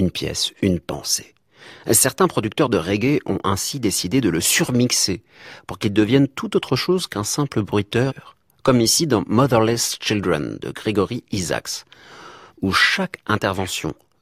une pièce, une pensée. Certains producteurs de reggae ont ainsi décidé de le surmixer pour qu'il devienne tout autre chose qu'un simple bruiteur, comme ici dans Motherless Children de Gregory Isaacs, où chaque intervention